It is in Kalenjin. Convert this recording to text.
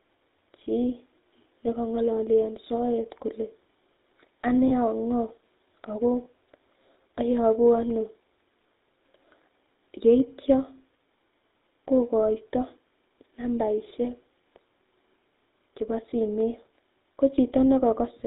chii nekongololi en soet kole ane ongo Ako oyobu Ono yeityo kokoito nambarishek chebo simeit ko chito nekokose